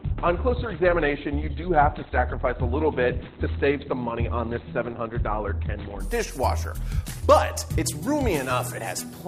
on closer examination, you do have to sacrifice a little bit to save some money on this $700 Kenmore dishwasher. But it's roomy enough, it has